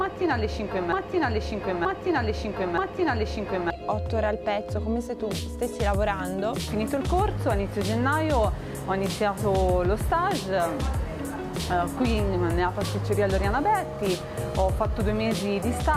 8 ore al pezzo, come se tu stessi lavorando. Finito il corso, a inizio gennaio ho iniziato lo stage eh, qui nella pasticceria Loriana Betti ho fatto due mesi di